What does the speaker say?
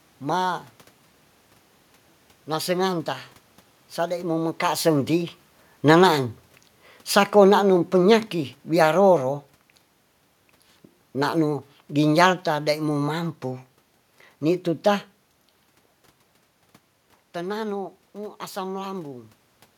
Ma ma sengan ta sa dei mo mekasen ti nenaang sa ko nanum penyaki wia roro nanu ginjal ta dei mu mampu nitu ta tenano ung asam lambung